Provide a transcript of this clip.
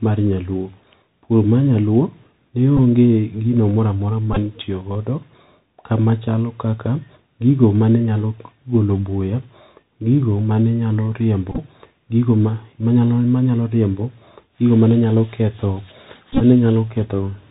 mar nyaluo. Pur mar nyaluo neonge gino mora amora mane itiyogodo kamachalo kaka gigo mane nyalo golo buya, gigo ma mane nyalo riembo, gigo ma ma nyalo riembo, gigi manenyalo ketho manenyalo ketho